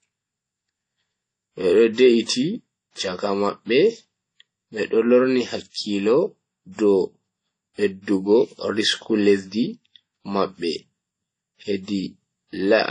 be do de'iti chaka mabbe be do lorni hakkilo dow beddugo risku lesdi mabbe hedi